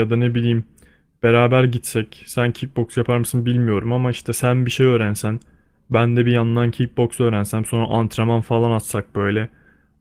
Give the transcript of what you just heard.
ya da ne bileyim beraber gitsek. Sen kickbox yapar mısın bilmiyorum ama işte sen bir şey öğrensen, ben de bir yandan kickbox öğrensem, sonra antrenman falan atsak böyle.